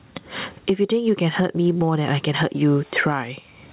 if you think you can hurt me more than I can hurt you try